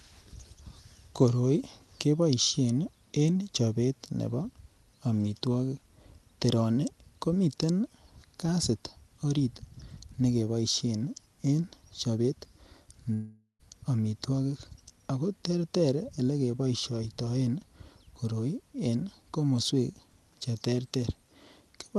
Koroi keboishen en chobet nebo omitwokik, teroni komiten gasit orit ne keboishen en chobet omitwokik ako terter ele keboishoitoen koroi en komoswek che terter,